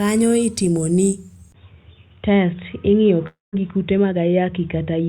Kanyo itimoni test ing'iyo gi kute mag ayaki kata iongego.